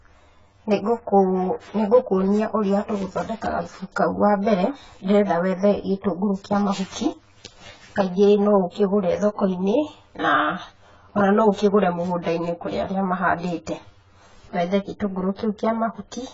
nĩ ngũkuonia ũrĩa tũgũthondeka gathubu kau. Wa mbere, ndĩrenda wethe gĩtũngũrũ kĩa mahuti, kaingĩ no ũkĩgũre thoko-inĩ, na o na no ũkĩgũre mũgũnda-inĩ kũrĩ arĩa mahandĩte. Wethe gĩtũngũrũ kĩu kĩa mahuti,